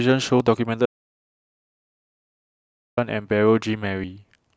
Show documented Chian and Beurel Jean Marie